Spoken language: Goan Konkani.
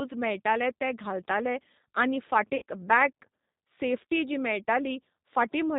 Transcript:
मेळटाले ते घालताले आनी फाटीक बॅक सेफ्टी जी मेळटाली फाटी